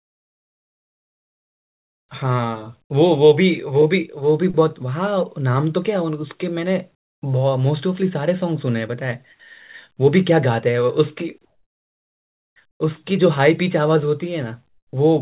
हाँ वो वो भी वो भी वो भी बहुत वहाँ नाम तो क्या उन उसके मैंने मोस्ट ऑफली सारे सॉन्ग सुने हैं पता है वो भी क्या गाते हैं वो उसकी उसकी जो हाई पिच आवाज होती है ना वो